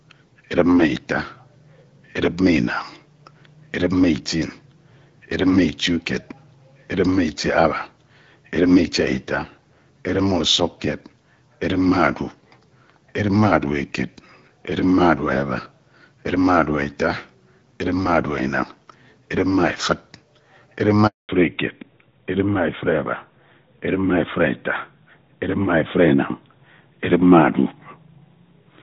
edip ma Ita, edip ma Inañ, edip ma Itin. edip ma Ituikied edip ma Itiaba, edip ma Itiaita, edip ma usukkied, edip ma ndup, edip ma dupekied, edip ma duaeba, edip ma dua eta, edip ma deuaenañ, edip ma efid, edip ma efidekied, edip ma efid ma efideba, edip ma dud,